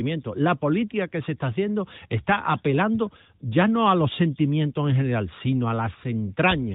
sentimientos. La política que se está haciendo está apelando ya no a los sentimientos en general, sino a las entrañas,